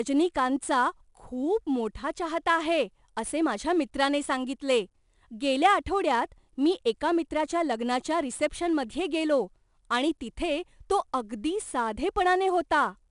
रजनीकांतचा खूप मोठा चाहता आहे असे माझ्या मित्राने सांगितले. "गेल्या आठवड्यात, मी एका मित्राच्या लग्नाच्या रिसेप्शनमध्ये गेलो आणि तिथे तो अगदी साधेपणाने होता!"